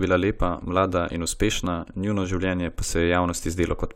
bila lepa, mlada in uspešna, njuno življenje pa se je javnosti zdelo kot